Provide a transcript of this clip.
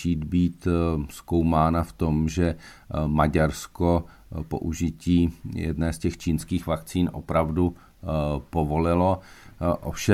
být zkoumána v tom, že Maďarsko použití jedné z těch čínských vakcín opravdu eh, povolilo. Eh, ovšem,